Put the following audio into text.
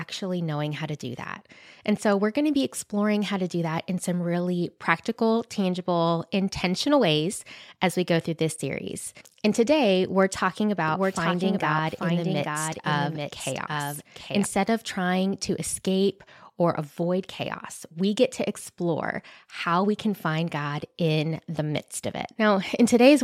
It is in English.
actually knowing how to do that. And so we're going to be exploring how to do that in some really practical, tangible, intentional ways as we go through this series. And today we're talking about finding God in the midst of chaos. Instead of trying to escape or avoid chaos. We get to explore how we can find God in the midst of it. Now, in today's